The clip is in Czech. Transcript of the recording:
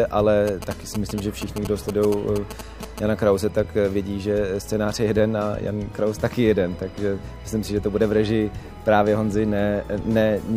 ale taky si myslím, že všichni, kdo sledují eh, Jana Krause, tak eh, vědí, že scénář je jeden a Jan Kraus taky jeden, takže myslím si, že to bude v režii právě Honzi, ne, ne